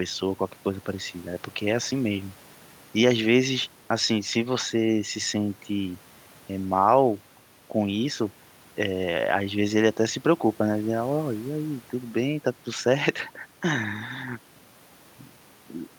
pessoa, qualquer coisa parecida, é porque é assim mesmo. E às vezes, assim, se você se sente eh, mal com isso, eh, às vezes ele até se preocupa, né? Ele, "Ó, e aí, tudo bem? Tá tudo certo?